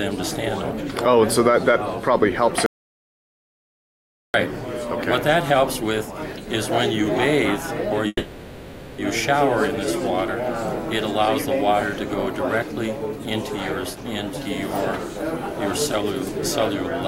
them to stand on. Oh, and so that, that probably helps right? Right. Okay. What that helps with is when you bathe or you shower in this water, it allows the water to go directly into your into your your cellular cellular